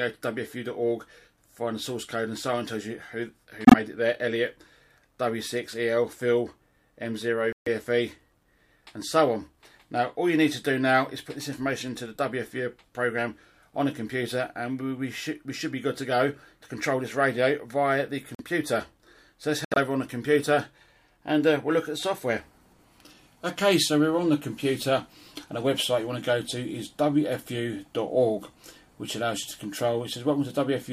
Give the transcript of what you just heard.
can go to wfview.org, find the source code and so on, it tells you who, who made it there, Elliot, W6, EL, Phil, M0, VSE, and so on. Now, all you need to do now is put this information into the wfview program on a computer and we, we, should, we should be good to go to control this radio via the computer. So let's head over on the computer and uh, we'll look at the software. Okay, so we're on the computer and the website you want to go to is wfview.org which allows you to control. It says, welcome to